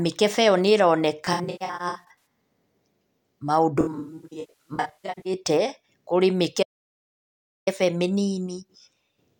mĩkebe ĩyo nĩ ĩroneka nĩ ya maũndũ matiganĩte, kũrĩ mĩkebe mĩkebe mĩnini.